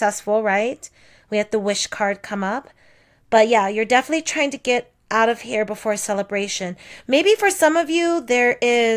successful, right? We had the wish card come up. But yeah, you're definitely trying to get out of here before celebration. Maybe for some of you, there is,